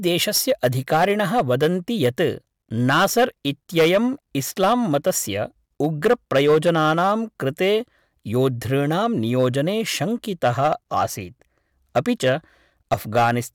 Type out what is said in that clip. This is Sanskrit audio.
इटलीदेशस्य अधिकारिणः वदन्ति यत् नासर् इत्ययम् इस्लाम्मतस्य उग्रप्रयोजनानां कृते योद्धॄणां नियोजने शङ्कितः आसीत्, अपि च